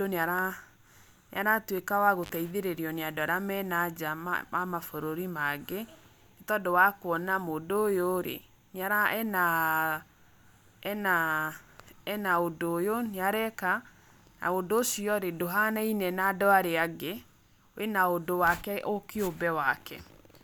nĩ aratuĩka wa gũteithĩrĩrio nĩ andũ arĩa me na nja wa mabũrũri mangĩ, nĩ tondũ wa kuona mũndũ ũyũ rĩ nĩarĩ, ena ena ena ũndũ ũyũ, nĩ areka na ũndũ ũcio rĩ ndũhanaine na andũ arĩa angĩ wĩna ũndũ wake ũkĩũmbe wake,